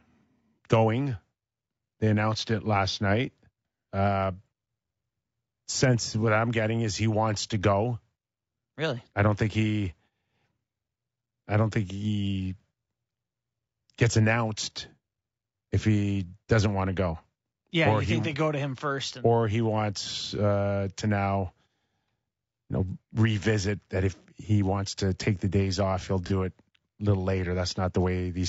going. They announced it last night. Uh, sense what I'm getting is he wants to go. Really? I don't think he I don't think he gets announced if he doesn't want to go. Yeah, or you he, think they go to him first, and- or he wants uh, to now, you know, revisit that if he wants to take the days off, he'll do it a little later. That's not the way these